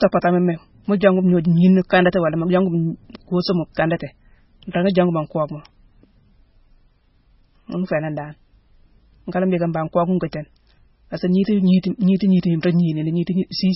tooppatami méme, mu jongu gnooju ngnina kandati, wola mu yongu-n-guusuma mu kandati, nringi jongu mo nkookhma. Ghune nféé nangh dan. Nka la mbhiiké mbangh nkookhma ngwiitine. Parsk ngniti-gniti-gniti nruu gniiti nini ngniti isiisi,